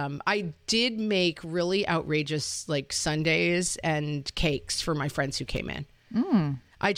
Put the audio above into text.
um, I did make really outrageous like sundaes and cakes for my friends who came in. Mm. I